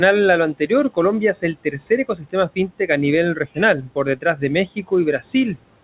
a lo anterior, Colombia es el tercer ecosistema fintech a nivel regional, por detrás de México y Brasil,